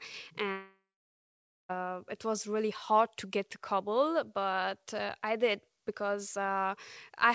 uh, it was really hard to get to Kabul, but uh, I did because uh, I